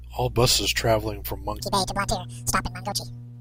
All buses travelling from Monkey Bay to Blantyre stop in Mangochi.